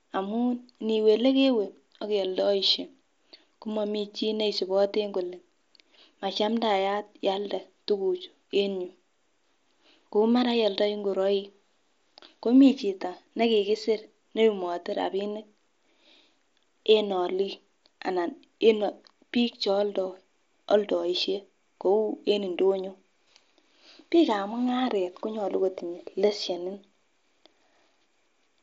amun niwe yekeww ak ioldoishe komomii chii nisiboten kole machandayat Ialde tukuk chuu en yuu. Kou mara iodoyotii ingoroik komii chito nekikisir neiyumote rabinik en olik anan en bik cheoldoishe kou en indonyo. Bikab mung'aret konyolu kotinye leshenit